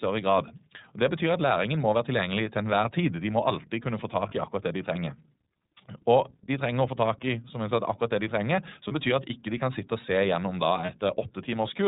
større grad. Og det betyr at læringen må være tilgjengelig til enhver tid. De må alltid kunne få tak i akkurat det de trenger. Og de trenger å få tak i som jeg sa, akkurat det de trenger, som betyr at ikke de kan sitte og se gjennom da et eh, åttetimerskurs